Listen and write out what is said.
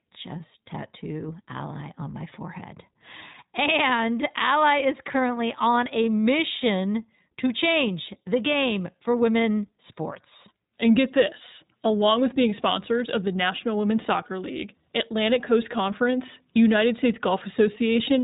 just tattoo Ally on my forehead. And Ally is currently on a mission to change the game for women sports. And get this along with being sponsors of the National Women's Soccer League, Atlantic Coast Conference, United States Golf Association,